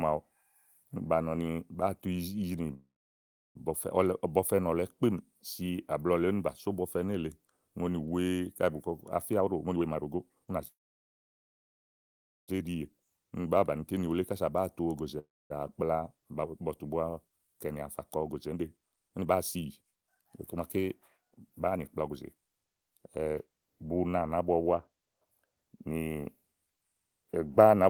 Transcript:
màa ɖu ba nɔ ni bàáa tu ízi nì bɔ fɛ, bɔfɛ nɔ̀lɛ kpíìm si àblɔ lèe úni bà só bɔfɛ nélèe úni ùŋonì wèe kàɖi bù kɔ afía òɖò ùŋonì wèe màa ɖòo gó ú nà fè ɖìi yè úni bàáa bàni kíni wulé kása bàáa tu ògòzè àkpla bɔ̀tù fà kɔ ògòzè níɖe. uni bàáa si ìyì iku maké bàáa ni kpla ògòzè buna nàábu a búá nì ìgbá nàábua